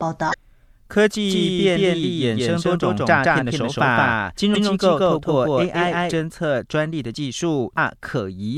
报道：科技便利衍生多种诈骗的手法，金融机构透过 AI 侦测专利的技术，化可疑